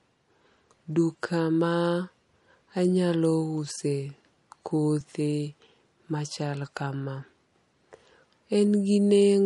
Duka manyalo use kothe machal kama. En gi nengo